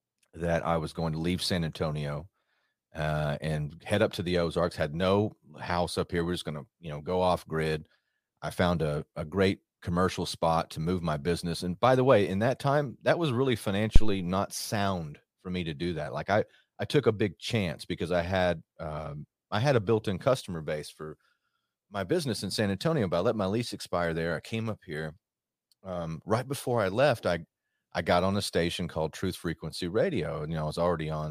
that I was going to leave San Antonio uh, and head up to the Ozarks. Had no house up here. We're just going to, you know, go off grid. I found a, a great commercial spot to move my business. And by the way, in that time, that was really financially not sound for me to do that. Like I, I took a big chance because I had, um, I had a built-in customer base for my business in San Antonio. But I let my lease expire there. I came up here. Um, right before I left, I I got on a station called Truth Frequency Radio, and you know I was already on